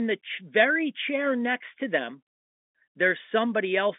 the ch- very chair next to them, there's somebody else